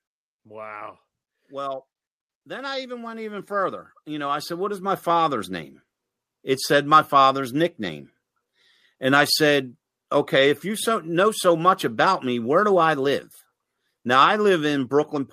Wow. Well, then I even went even further. You know, I said, what is my father's name? It said my father's nickname. And I said, okay, if you so know so much about me, where do I live? Now, I live in Brooklyn